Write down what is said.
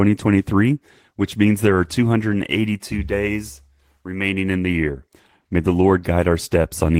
2023, which means there are 282 days remaining in the year. May the Lord guide our steps on